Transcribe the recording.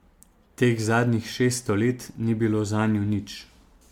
Teh zadnjih šeststo let ni bilo zanju nič.